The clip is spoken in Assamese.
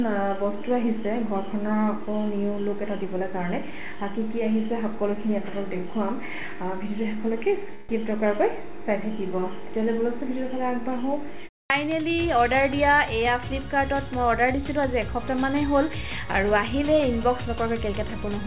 বস্তু আহিছে ঘৰখনৰ আকৌ নিউ লুক এটা দিবলৈ কাৰণে কি কি আহিছে সকলোখিনি আপোনালোক দেখুৱাম ভিডিঅ'টো শেষলৈকে স্কিপ টকাৰকৈ চাই থাকিব তেতিয়াহ'লে বোলো ভিডিঅ'ৰ ফালে আগবাঢ়োঁ ফাইনেলি অৰ্ডাৰ দিয়া এয়া ফ্লিপকাৰ্টত মই অৰ্ডাৰ দিছিলোঁ আজি এসপ্তাহমানেই হ'ল আৰু আহিলে ইনবক্স নকৰাকৈ কেনেকৈ থাকোঁ নহয়